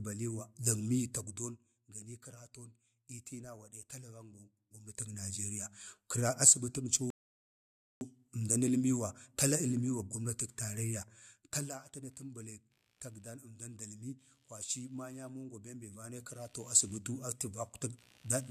baliwa baligi tagdon gani kəraton ii tinau gadə tala azbətəmco əmdan əlmiiwa tala əlmiwan gomnatəg taraiyya tala atə a təmbəlayik tagdan əmdan dalmi, kwaci manyamongwa bembe vane kəraton to azbətu atu vaktan da